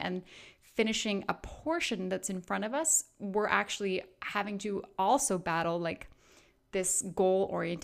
and finishing a portion that's in front of us, we're actually having to also battle like this goal oriented